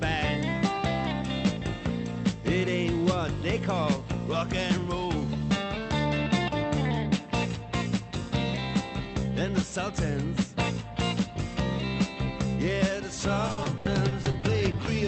band. It ain't what they call rock and roll. And the Sultans